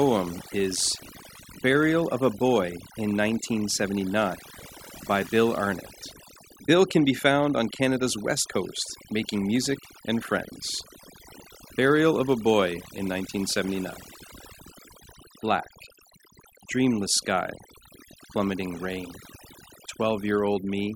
poem is Burial of a Boy in 1979 by Bill Arnett. Bill can be found on Canada's West Coast making music and friends. Burial of a Boy in 1979. Black. Dreamless sky, plummeting rain, 12 year old me